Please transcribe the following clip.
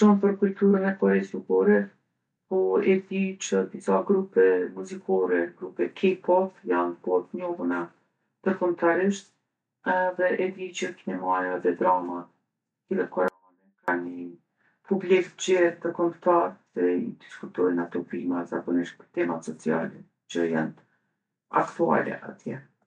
shumë për kulturën e Koresë Jugore, po e di që disa grupe muzikore grupe kej pop janë bo t'njohuna ndërkombtarisht edhe e di që kinemaja edhe drama kanë ni publik t'gjerë ndërkombtarë se i diskutojnë ato filmat, zakonisht temat sociale që janë aktuale atje.